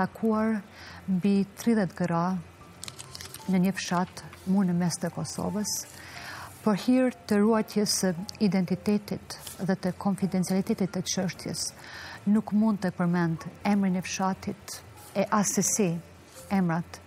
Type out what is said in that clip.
takuar bi 30 gra në një fshat mu në mes të Kosovës, për hirë të ruatjes identitetit dhe të konfidencialitetit të qështjes, nuk mund të përmend emrin e fshatit e asesi emrat